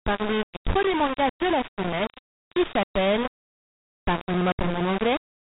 parler du premier manga de la semaine qui s'appelle, pardonnez-moi pour mon anglais,